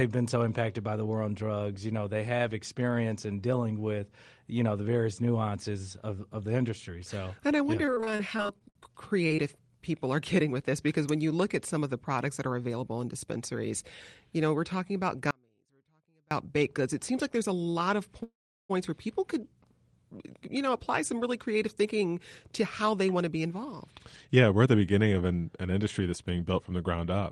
they've been so impacted by the war on drugs you know they have experience in dealing with you know the various nuances of, of the industry so and i wonder yeah. ron how creative people are getting with this because when you look at some of the products that are available in dispensaries you know we're talking about about baked goods it seems like there's a lot of points where people could you know, apply some really creative thinking to how they want to be involved. Yeah, we're at the beginning of an, an industry that's being built from the ground up.